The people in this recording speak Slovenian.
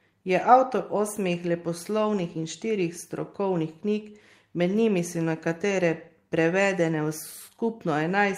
Je avtor osmih leposlovnih in štirih strokovnih knjig, med njimi so nekatere prevedene v skupno enajst